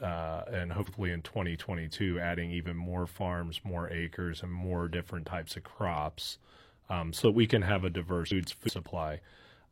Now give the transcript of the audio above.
uh, and hopefully in 2022, adding even more farms, more acres, and more different types of crops, um, so we can have a diverse food supply.